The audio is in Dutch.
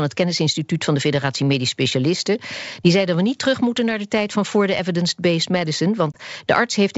het Kennisinstituut van de Federatie Medisch Specialisten, die zei dat we niet terug moeten naar de tijd van voor de evidence-based medicine, want de arts heeft